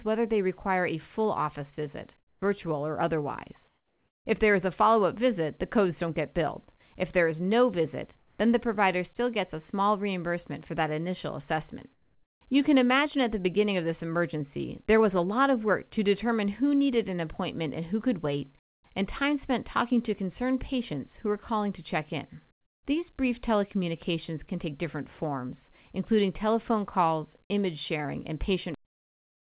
whether they require a full office visit, virtual or otherwise. If there is a follow up visit, the codes don't get billed. If there is no visit, then the provider still gets a small reimbursement for that initial assessment. You can imagine at the beginning of this emergency, there was a lot of work to determine who needed an appointment and who could wait, and time spent talking to concerned patients who were calling to check in. These brief telecommunications can take different forms, including telephone calls, image sharing, and patient